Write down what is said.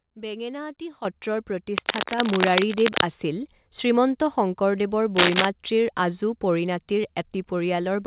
বেঙেনাআটী সত্ৰৰ প্ৰতিষ্ঠাতা মুৰাৰীদেৱ আছিল শ্ৰীমন্ত শংকৰদেৱৰ বৈমাতৃৰ আজুপৰিণাতিৰ এটি পৰিয়ালৰ